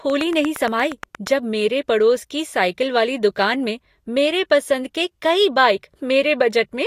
फूली नहीं समाई जब मेरे पड़ोस की साइकिल वाली दुकान में मेरे पसंद के कई बाइक मेरे बजट में